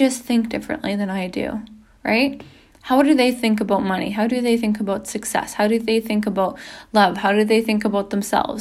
just think differently than I do, right? How do they think about money? How do they think about success? How do they think about love? How do they think about themselves?